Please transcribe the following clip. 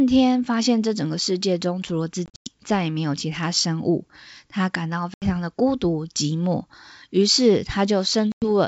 天发现这整个世界中除了自己再也没有其他生物，他感到非常的孤独寂寞，于是他就生出了